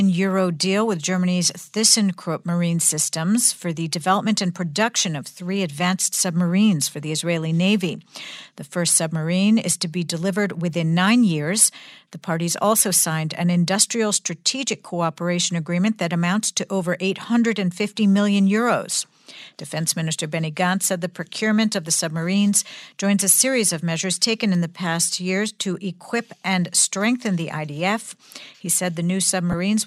euro deal with Germany's ThyssenKrupp Marine Systems for the development and production of three advanced submarines for the Israeli Navy. The first submarine is to be delivered within nine years. The parties also signed an industrial strategic cooperation agreement that amounts to over 850 million euros. Defense Minister Benny Gantz said the procurement of the submarines joins a series of measures taken in the past years to equip and strengthen the IDF. He said the new submarines